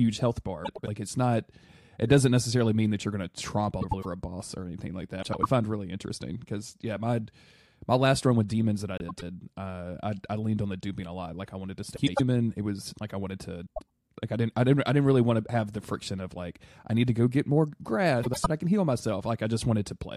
huge health bar but like it's not it doesn't necessarily mean that you're going to tromp all over a boss or anything like that, which I find really interesting because yeah, my my last run with demons that I did, uh, I, I leaned on the duping a lot. Like I wanted to stay human. It was like I wanted to. Like I didn't, I didn't, I didn't really want to have the friction of like I need to go get more grass so that I can heal myself. Like I just wanted to play,